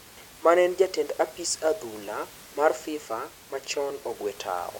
Mane en jatend apis adhula mar FIFA machon ogwee tao.